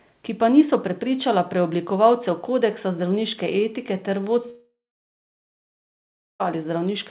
Ki pa niso prepričala preoblikovalcev Kodeksa zdravniške etike ter vodstev ali Zdravniške